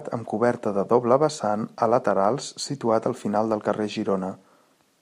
amb coberta de doble vessant a laterals situat al final del carrer Girona.